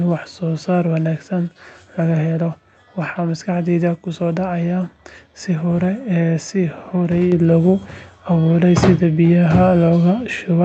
wax soo saar wanaagsan laga helo. Waxaa maskaxdayda ku soo dhacaya sidii horey loogu abuuray, sida biyaha loogu shubay,